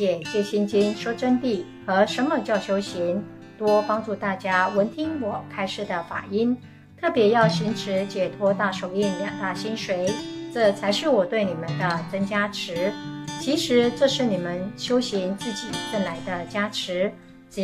解《戒心经》说真谛和什么叫修行，多帮助大家闻听我开示的法音，特别要行持解脱大手印两大心髓，这才是我对你们的真加持。其实这是你们修行自己挣来的加持，只